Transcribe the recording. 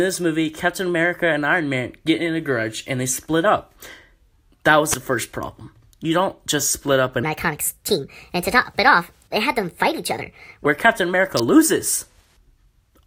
this movie, Captain America and Iron Man get in a grudge and they split up. That was the first problem. You don't just split up an iconic team. And to top it off, they had them fight each other where Captain America loses.